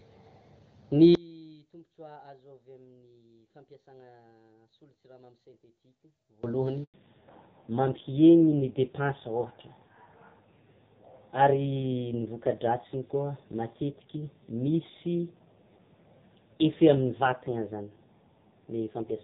Ny tombo-tsoa azo avy amin'ny fampiasana solon-tsiramamy sentetiky, voalohany mampihena ny dépense ohatra, ary ny voka-dratsiny koa matetiky misy effet amin'ny vatana zany ny fampiasana